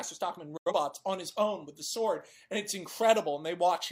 Baxter Stockman robots on his own with the sword, and it's incredible. And they watch him